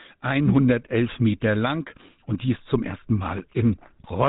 111 Meter lang und die ist zum ersten Mal in